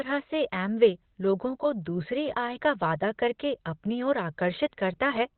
तरह से एमवे लोगों को दूसरी आय का वादा करके अपनी ओर आकर्षित करता है